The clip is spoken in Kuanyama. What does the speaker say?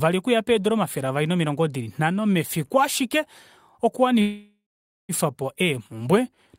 avali okuya peedora omafele eli avali nomilongo dili nanho mefiku ashike okuwanifapo eemumbwe